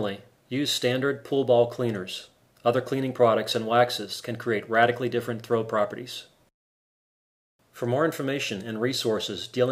use standard pool ball cleaners. Other cleaning products and waxes can create radically different throw properties. For more information and resources dealing